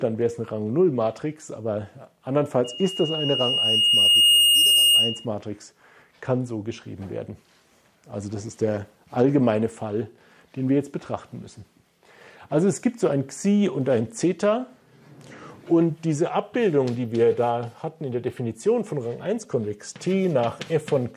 dann wäre es eine Rang 0 Matrix, aber andernfalls ist das eine Rang 1 Matrix und jede Rang 1 Matrix kann so geschrieben werden. Also das ist der allgemeine Fall den wir jetzt betrachten müssen. Also es gibt so ein Xi und ein Zeta. Und diese Abbildung, die wir da hatten in der Definition von Rang 1 konvex, t nach f von